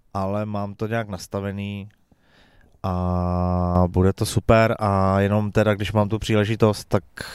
ale mám to nějak nastavený a bude to super a jenom teda, když mám tu příležitost, tak